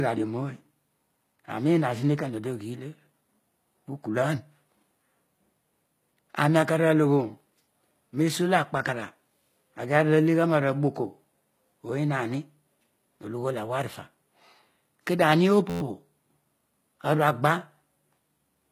ghadio roooy aroiin hazina odi oghilio kulan aroiakara loghooro mesiolo akpakara aghi alegha maraboko, pouiun ani oloughool awarifa kedio ani opobho aruagba